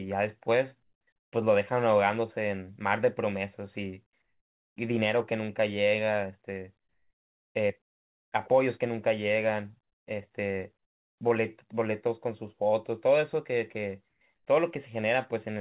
ya después, pues lo dejan ahogándose en mar de promesas y y dinero que nunca llega, este, eh, apoyos que nunca llegan, este, bolet- boletos con sus fotos, todo eso que, que, todo lo que se genera pues en,